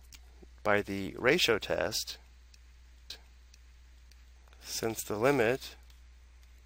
by the ratio test. Since the limit